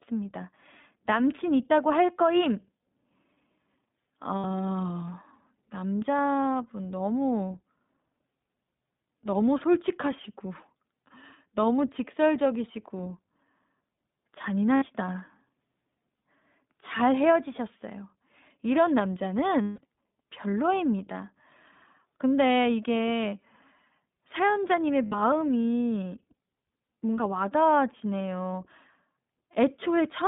싶습니다. 남친 있다고 할 거임! 아, 남자분 너무, 너무 솔직하시고, 너무 직설적이시고, 잔인하시다. 잘 헤어지셨어요. 이런 남자는 별로입니다. 근데 이게 사연자님의 마음이 뭔가 와닿아지네요. 애초에